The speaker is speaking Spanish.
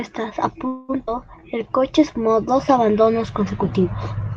puesta a punto el coche sumó dos abandonos consecutivos.